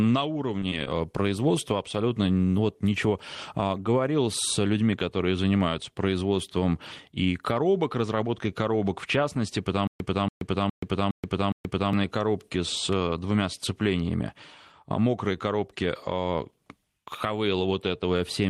на уровне э, производства абсолютно ну, вот ничего. А, говорил с людьми, которые занимаются производством и коробок, разработкой коробок в частности, потому коробки с э, двумя сцеплениями мокрые коробки а, Хавейла вот этого F7